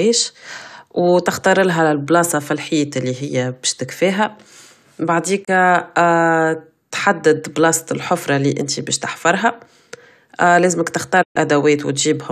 كيفاش و تختارلها بلاصة فالحيط اللي هي باش تكفيها بعديكا تحدد بلاصة الحفرة اللي انت باش تحفرها لازمك تختار الادوات و تجيبهم